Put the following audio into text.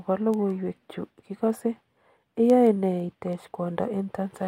logoiwek chu kigose, eyoe ne itech kwondo en Tanzania.